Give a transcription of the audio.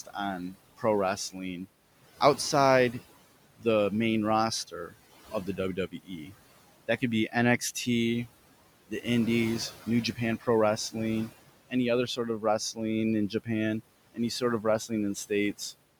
on pro wrestling outside the main roster of the WWE. That could be NXT, the Indies, New Japan Pro Wrestling, any other sort of wrestling in Japan, any sort of wrestling in States,